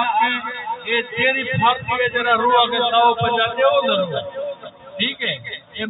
کے یہ جیری پھرتی ہے جنہا روح کے ساو پجاتے ہو ضرور ہے ٹھیک ہے یہ